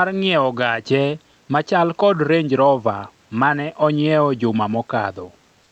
nyiewo gache machal kod Renj Rova mane onyiewo juma mokalo